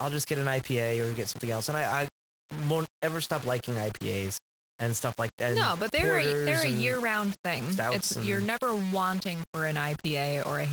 I'll just get an IPA or get something else, and I, I won't ever stop liking IPAs and stuff like that. No, but they're a, they're a year round thing. It's and, you're never wanting for an IPA or a